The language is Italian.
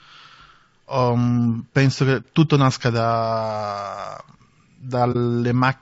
Um, penso che tutto nasca da, dalle macchine